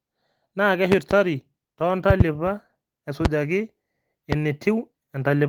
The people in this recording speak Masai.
naa keshurtari too ntalipa esujaki enetiu entalipa